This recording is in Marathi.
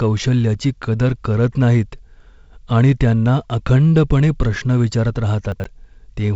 कौशल्याची कदर करत नाहीत आणि त्यांना अखंडपणे प्रश्न विचारत राहतात तेव्हा